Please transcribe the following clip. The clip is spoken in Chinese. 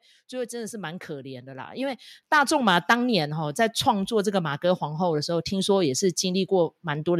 最后真的是蛮可怜的啦。因为大仲马当年哈在创作这个《马哥皇后》的时候，听说也是经历过蛮多